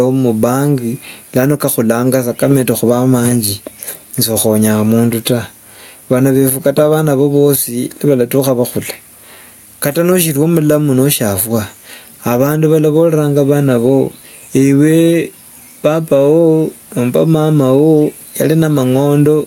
mubangi, lano kakhulanga sa ni kameta okhuba manji nosokhonya mundu ta! Bhana befu kata bhana bhao nibanatukha bakhule, kata noshiri- o mulamu noshafwa, abandu balaboreranga bhana bhao, ewe papa woo nomba mama woo yari na amang'ondo